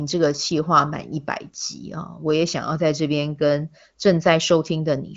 这个计划满一百集啊，我也想要在这边跟正在收听的你